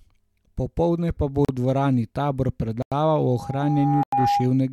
Popoldne pa bo v Dvorani Tabor predaval o ohranjanju duševnega